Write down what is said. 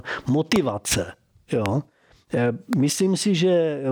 Motivace. Jo? Eh, myslím si, že